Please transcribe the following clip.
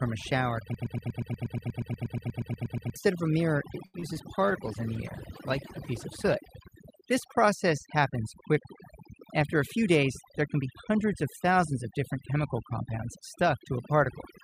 from a shower Instead of a mirror, it uses particles in the air, like a piece of soot. This process happens quickly. After a few days, there can be hundreds of thousands of different chemical compounds stuck to a particle,